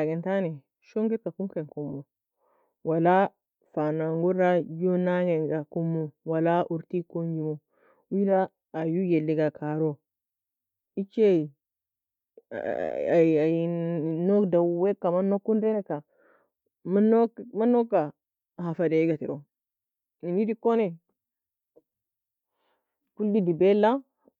dagintani shongirka konkekumu, wala fanangoura ju nangi ga kumu, wala urtiga konjimou, wida aa ju jelliga karu, echaie aye in nouge dawika mano konraineka, man nouge man nougeka, hafade igatiro, in edi koni كل dibbeala